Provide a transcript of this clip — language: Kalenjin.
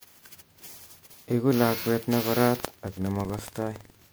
Eku lakwet ne korat ak nemakostoi.